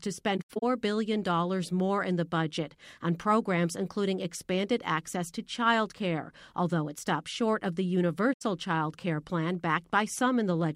to spend $4 billion more in the budget on programs including expanded access to child care, although it stopped short of the universal child care plan backed by some in the